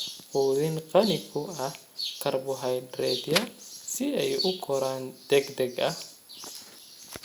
quudin qani ku ah karbohaydraytyada si ay u koraan degdeg ah.